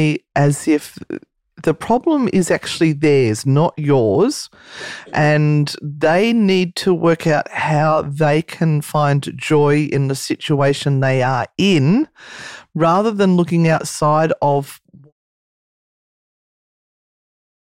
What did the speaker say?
as if the problem is actually theirs, not yours. And they need to work out how they can find joy in the situation they are in rather than looking outside of what they are capable of doing at the moment and blaming